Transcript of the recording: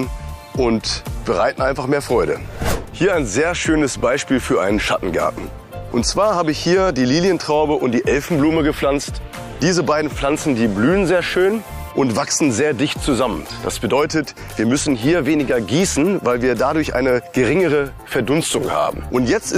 und bereiten einfach mehr Freude. Hier ein sehr schönes Beispiel für einen Schattengarten. Und zwar habe ich hier die Lilientraube und die Elfenblume gepflanzt diese beiden Pflanzen, die blühen sehr schön und wachsen sehr dicht zusammen. Das bedeutet, wir müssen hier weniger gießen, weil wir dadurch eine geringere Verdunstung haben. Und jetzt